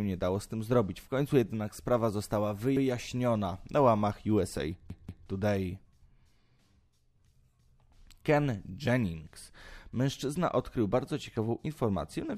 nie dało z tym zrobić. W końcu jednak sprawa została wyjaśniona na łamach USA Today. Ken Jennings. Mężczyzna odkrył bardzo ciekawą informację na